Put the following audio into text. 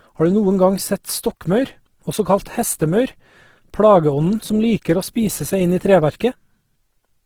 Har du noen gang sett stokkmaur, også kalt hestemaur, plageånden som liker å spise seg inn i treverket?